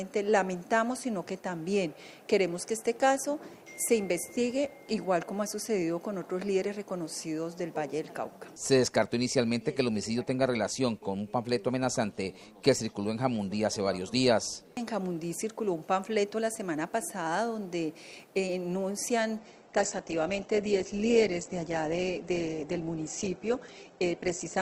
lamentamos, sino que también queremos que este caso se investigue igual como ha sucedido con otros líderes reconocidos del Valle del Cauca. Se descartó inicialmente que el homicidio tenga relación con un panfleto amenazante que circuló en Jamundí hace varios días. En Jamundí circuló un panfleto la semana pasada donde eh, enuncian taxativamente 10 líderes de allá de, del municipio. Eh,